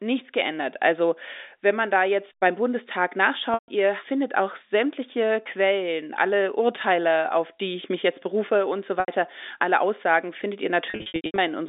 nichts geändert. Also wenn man da jetzt beim Bundestag nachschaut, ihr findet auch sämtliche Quellen, alle Urteile, auf die ich mich jetzt berufe und so weiter, alle Aussagen findet ihr natürlich wie immer in unseren